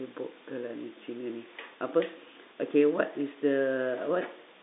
sibuk betul lah ni cina ni apa okay what is the what